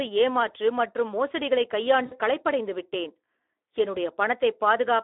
ஏமாற்று மற்றும் மோசடிகளை கையாண்டு களைப்படைந்து விட்டேன். என்னுடைய பணத்தைப் பாதுகாப்பாக